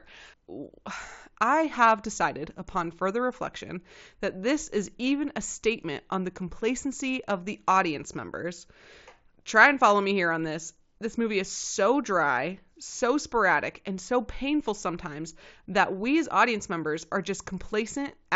I have decided upon further reflection that this is even a statement on the complacency of the audience members. Try and follow me here on this. This movie is so dry, so sporadic and so painful sometimes that we as audience members are just complacent